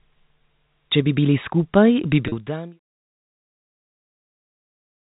Če bi bili skupaj, bi bil Damir blizu tudi tretjemu mestu.